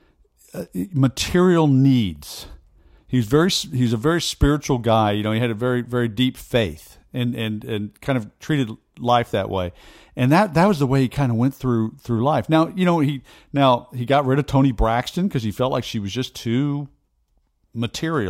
uh, material needs he was very he's a very spiritual guy. You know, he had a very very deep faith and and and kind of treated life that way. And that that was the way he kind of went through through life. Now, you know, he now he got rid of Toni Braxton because he felt like she was just too material.